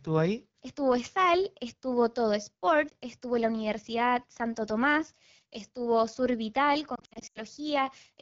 estuvo ahí. Estuvo ESAL, estuvo Todo Sport, estuvo la Universidad Santo Tomás, estuvo Sur Vital con kinesiología,